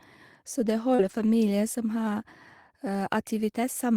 Så det holder familier som har aktivitet, sammen.